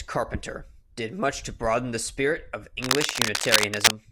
Carpenter did much to broaden the spirit of English Unitarianism.